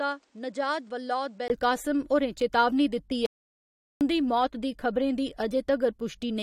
नजात Vallaud Belkacem होरें चेतावनी दित्ती उं'दी मौत दी खबरें दी अजें तगर पुश्टी